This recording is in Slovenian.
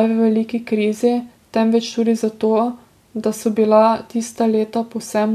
v veliki krizi, temveč tudi za to, da so bila tista leta povsem